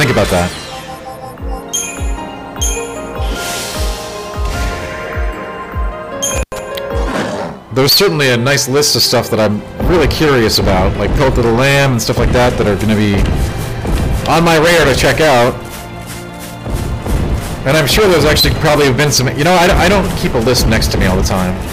think about that. there's certainly a nice list of stuff that I'm really curious about, like Cult of the Lamb and stuff like that that are going to be on my radar to check out. And I'm sure there's actually probably been some... You know, I, I don't keep a list next to me all the time.